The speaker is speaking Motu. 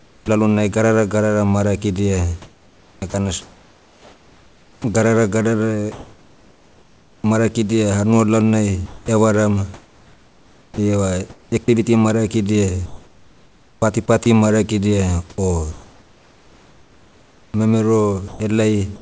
Lalonai gadara gadara marakidia, ekana, s- gadara gadara, marakidia hanua lalonai, evaram, ieva activity marakidia, party party marakidia o, memero helai